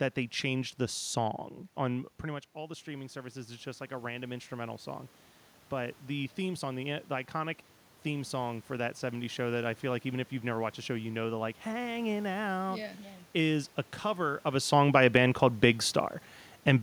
that they changed the song on pretty much all the streaming services. It's just like a random instrumental song, but the theme song, the, the iconic theme song for that 70s show that I feel like even if you've never watched a show, you know the like hanging out yeah. Yeah. is a cover of a song by a band called Big Star. And